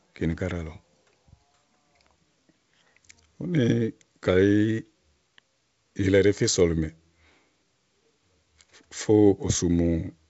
kíni ká ɖíàlɔ uni kayi ì yilɛ ɖèé fe sɔ̀lìmè fó sùumu